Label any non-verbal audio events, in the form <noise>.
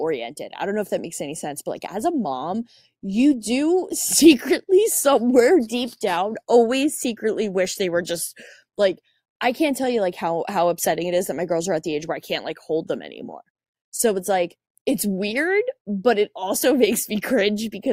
oriented. I don't know if that makes any sense, but like as a mom, you do <laughs> secretly somewhere deep down always secretly wish they were just like I can't tell you like how how upsetting it is that my girls are at the age where I can't like hold them anymore. So it's like it's weird, but it also <laughs> makes me cringe because